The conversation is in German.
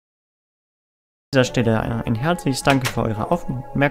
dieser Stelle ein herzliches Danke für eure Aufmerksamkeit.